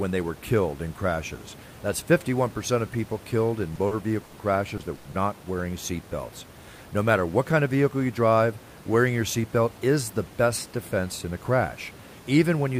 when they were killed in crashes. That's 51% of people killed in motor vehicle crashes that were not wearing seatbelts. No matter what kind of vehicle you drive, wearing your seatbelt is the best defense in a crash. Even when you